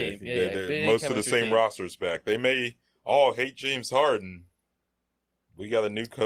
team. Yeah, they're, They're most of the same team. rosters back. They may all hate James Harden. We got a new